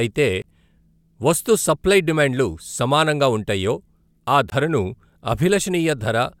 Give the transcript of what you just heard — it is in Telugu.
అయితే వస్తు సప్లయి డిమాండ్లు సమానంగా వుంటాయో అ ధరను అభిలషణీయ ధర,